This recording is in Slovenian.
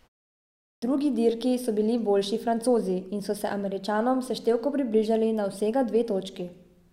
drugi dirki so bili boljši Francozi in so se Američanom v seštevku približali na vsega dve točki.